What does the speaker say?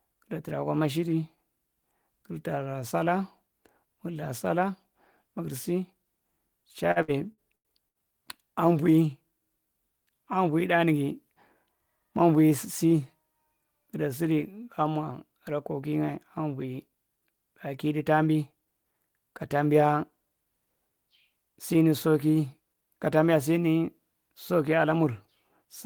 guda tra’kwa mashidi gurtalaa salaa mugrlaa salaa mugur sir chaabe amvwi’i amvwi’i tda nigi ma avwi sie guda sidi gaamwa rakoki’nyae amvwi gida kiedu taambi kata’ambiya sini soki ka taambiya sini soki alamur